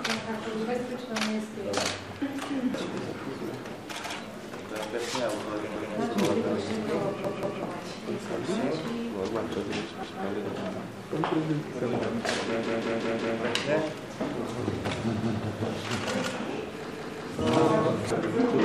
Thank you.